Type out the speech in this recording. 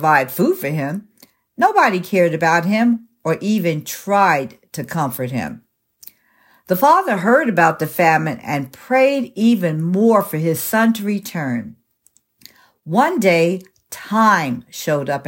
provide food for him. Nobody cared about him or even tried to comfort him. The father heard about the famine and prayed even more for his son to return. One day, time showed up